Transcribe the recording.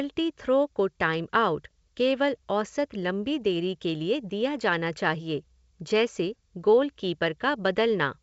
Penalty throw को time out केवल औसत लम्बी देरी के लिए दिया जाना चाहिए, जैसे गोल कीपर का बदलना।